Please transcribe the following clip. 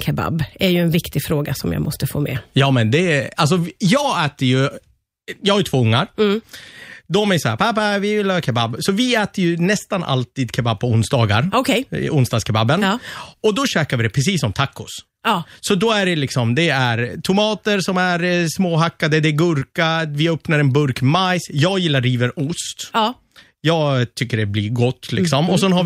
kebab? är ju en viktig fråga som jag måste få med. Ja, men det alltså, jag äter ju, jag har ju två ungar. Mm. De är så här, pappa vi vill ha kebab. Så vi äter ju nästan alltid kebab på onsdagar. Okay. Eh, Onsdagskebaben. Ja. Och då käkar vi det precis som tacos. Ja. Så då är det liksom, det är tomater som är eh, småhackade, det är gurka, vi öppnar en burk majs. Jag gillar riven ost. Ja. Jag tycker det blir gott. liksom. Och sen har